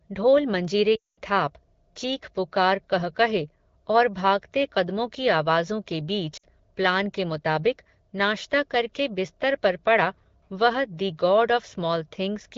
ढोलमंजीरे थाप, चीखपुकार क़ह क़हे, और भागते क़दमों की आवाज़ों के बीच, प्लान के मुताबिक, नाश्ता करके बिस्तर पर पड़ा, वह the God of Small things